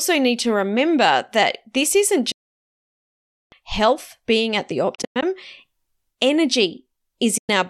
also need to remember that this isn't health being at the optimum. Energy is our